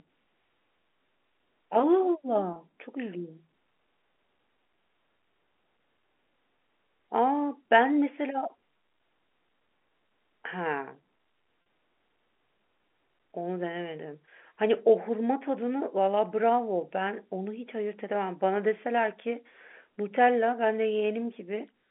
Allah Allah. Çok ilginç. Aa ben mesela ha onu denemedim. Hani o hurma tadını valla bravo. Ben onu hiç ayırt edemem. Bana deseler ki Nutella ben de yeğenim gibi